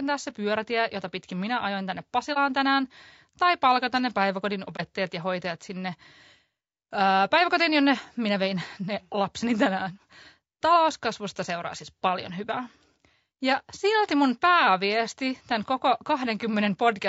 se pyörätie, jota pitkin minä ajoin tänne Pasilaan tänään, tai palkata ne päiväkodin opettajat ja hoitajat sinne öö, päiväkotiin, jonne minä vein ne lapseni tänään. Talouskasvusta seuraa siis paljon hyvää. Ja silti mun pääviesti tämän koko 20